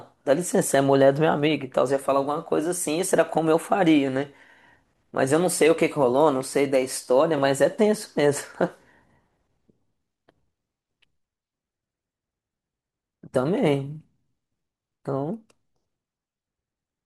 dá licença, é mulher do meu amigo e tal. Você ia falar alguma coisa assim, será como eu faria, né? Mas eu não sei o que que rolou, não sei da história, mas é tenso mesmo. Também. Então,